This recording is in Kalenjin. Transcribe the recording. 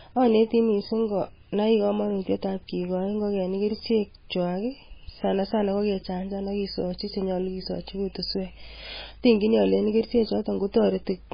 miondoo anetii Konai komonutietab kikochi ingogenik kerichek chon alak sanasana ko kechanchan ak kisoochi chenyolu kisoochi kutuswek. Atingyini alenyini kerichek chotet kotoretii